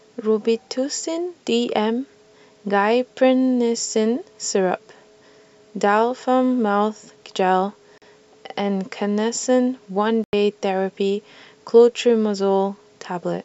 Robitussin D M Syrup Difflam Mouth Gel and Canesten one Day Therapy Clotrimazole Tablet